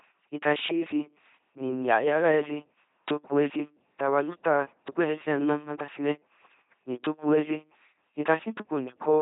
ita chií sij ni nihia' 'hiaj ruhua sij tuku nej sij ta ba luta tukwej e sij riñan nnanj ataj sij nej, ni tu nej sij nitaj sí tuku niko